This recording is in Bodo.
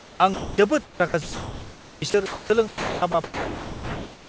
आं जोबोद रागा जोङो दि बिसोर सोलोंथाय हाबाफारिफोरनिफ्राय